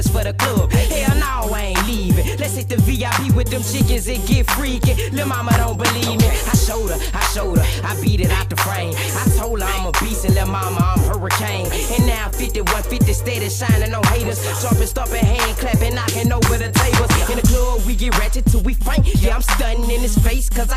just for the club. Hell no, I ain't leaving. Let's hit the VIP with them chickens and get freaky. Lil' mama don't believe me. I showed her, I showed her. I beat it out the frame. I told her I'm a beast and lil' mama I'm hurricane. And now 5150 steady shining on haters. Jumping, stomping, hand clapping, knocking over the tables. In the club, we get ratchet till we faint. Yeah, I'm stunning in his face, cause I